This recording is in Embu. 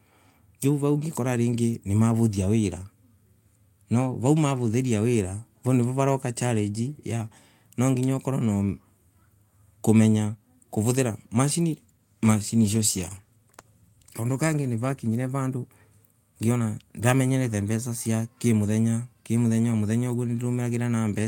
Riu vau ugikoraa ringi niwavuthia wira. Novau maravuthia wira. vau nivo varauka challengi ya nonginya ukorwe nakumenya kuvuthira machine icio ciao. Kaundu kengi nivakinyire vandu niona ndamenyerete mbesha cia wa muthenya ki muthenya wa muthenya nindaumagira na